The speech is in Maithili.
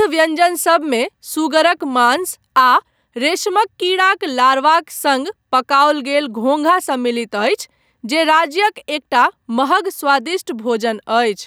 व्यंजनसभमे सुगरक मांस आ रेशमक कीड़ाक लार्वाक सँग पकाओल गेल घोंघा सम्मिलित अछि, जे राज्यक एकटा महग स्वादिष्ट भोजन अछि।